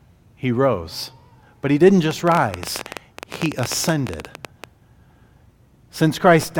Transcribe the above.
he rose. But he didn't just rise, he ascended. Since Christ